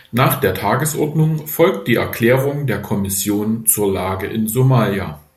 Nach der Tagesordnung folgt die Erklärung der Kommission zur Lage in Somalia.